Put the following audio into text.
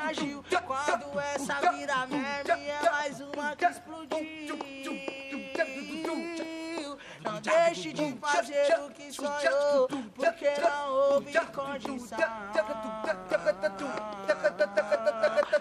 deixe de fazer o que sonhou, porque não houve condição.